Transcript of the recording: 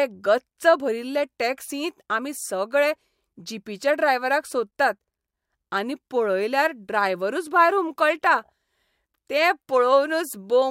गच्च भरिल्ले टॅक्सींत आमी सगळे जीपीच्या ड्रायव्हराक सोदतात आनी पळयल्यार ड्रायव्हरूच भायर हुमकळटा. तें पळोवनूच